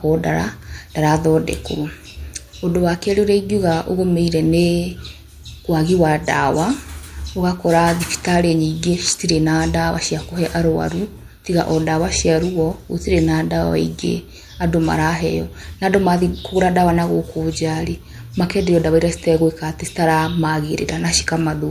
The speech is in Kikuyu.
ndarathondekwo. Ũndũ wa kerĩ ũrĩa ingiuga ũgũmĩire nĩĩ wagi wa ndawa, ũgakora thibitarĩ nyingĩ citirĩ na ndawa cia kũhe arũaru, tiga o ndawa cia ruo gũtirĩ na ndawa ingĩ andũ maraheo. Na andũ mathiĩ kũgũra ndawa na gũkũ nja-rĩ, makenderio ndawa iria citegwĩka atĩ citaramagirĩra na cikamathũkĩra.